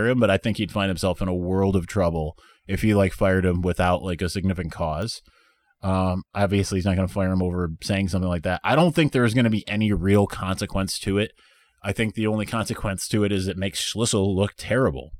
him, but I think he'd find himself in a world of trouble if he like fired him without like a significant cause. Um, obviously, he's not going to fire him over saying something like that. I don't think there is going to be any real consequence to it. I think the only consequence to it is it makes Schlissel look terrible,